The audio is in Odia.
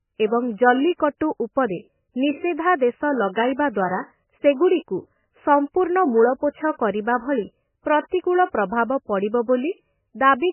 ଏବଂ ଜଲ୍ଲିକଟ୍ଟୁ ଉପରେ ନିଷେଧାଦେଶ ଲଗାଇବା ଦ୍ୱାରା ସେଗୁଡ଼ିକୁ ସମ୍ପୂର୍ଣ୍ଣ ମୂଳପୋଛ କରିବାଭଳି ପ୍ରତିକୂଳ ପ୍ରଭାବ ପଡ଼ିବ ବୋଲି ଦାବି